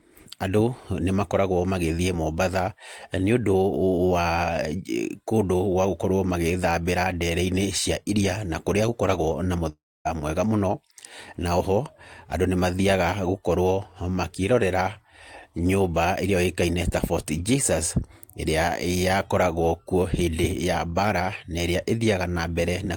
andũ nĩ makoragwo magĩthiĩ Mombatha nĩ ũndũ wa kũndũ gwa gũkorwo magĩgĩthaambĩra ndere-inĩ cia iria na kũrĩa gũgĩkoragwo na mũthanga mwega mũno. Na o ho andũ nĩ mathiaga gũkorwo makĩĩrorera nyũmba ĩrĩa yũĩkaine ta Fort Jesus, ĩria yakoragwo kuo hĩndĩ ya mbara na ĩrĩa ĩthiaga na mbere na